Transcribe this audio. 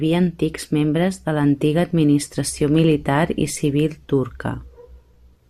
havia antics membres de l'antiga administració militar i civil turca.